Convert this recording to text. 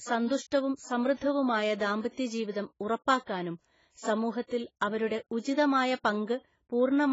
സന്തുഷ്ടവും സമൃദ്ധവുമായ ദാമ്പത്യജീവിതം ഉറപ്പാക്കാനും സമൂഹത്തിൽ അവരുടെ ഉചിതമായ പങ്ക് പൂർണ്ണമായി